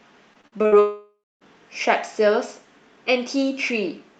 Berocca Strepsils and T three